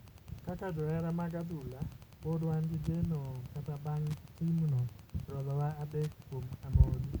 Kaka johera mag adhula pod wan gi geno kata bang timno rodhowa adek kuom amodhi